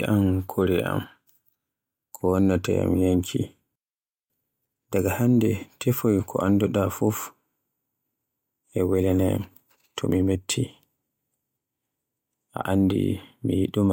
am kore ko mi yiɗi, ko wonnata yam yonki, daga hannde tefoy ko annduɗa fuf e welaana yam to mi metti, a anndi mi yiɗuma